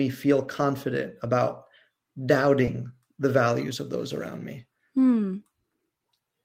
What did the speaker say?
me feel confident about doubting the values of those around me. Hmm.